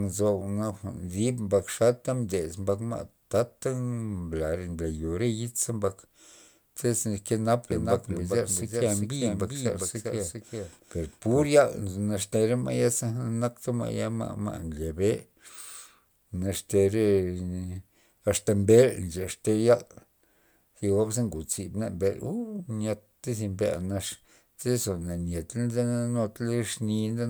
nzo jwa'na dib mbak xata ndes mbak ma' ta mbla yo re xiza mbak tyz kenap la mbak perze kea mbi mbak zerza ke per pur mal naxte re ma'yaza nakta ma'ya ma'-ma' nlya be naxte re asta mbel' yaxte yal zi gob ze ngozib na mbel' uu nyata zi mbel' nax tyz na nyed la na nde nud la exni na nde